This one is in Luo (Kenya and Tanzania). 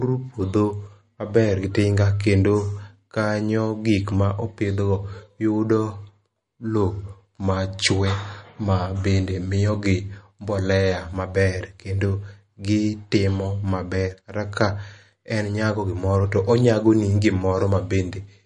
puodho maber gi tinga kendo kanyo gik mopidhgo yudo low machwe ma bende miyogi mbolea maber kendo gitimo maber. Kata ka en nyago gimoro to onyago ni gomoro ma bende